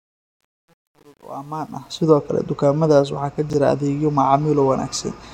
ayaa ah mid fudud oo ammaan ah. Sidoo kale, dukaamadaas waxaa ka jira adeegyo macaamiil oo wanaagsan,